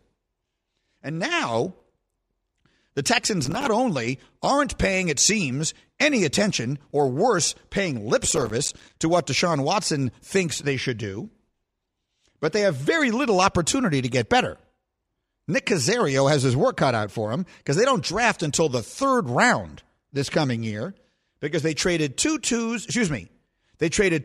And now the Texans not only aren't paying, it seems, any attention, or worse, paying lip service to what Deshaun Watson thinks they should do, but they have very little opportunity to get better. Nick Caserio has his work cut out for him because they don't draft until the third round this coming year because they traded two twos, excuse me, they traded